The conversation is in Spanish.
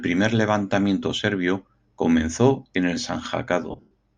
Primer Levantamiento Serbio comenzó en el Sanjacado.